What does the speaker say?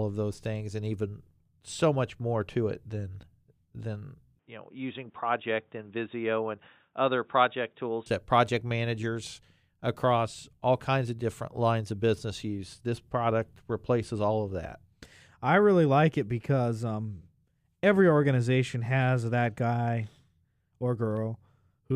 of those things and even so much more to it than than you know using project and Visio and other project tools that project managers across all kinds of different lines of business use. This product replaces all of that. I really like it because um, every organization has that guy or girl who